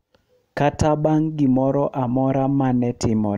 kata bang’ gimoro amora ma ne timore,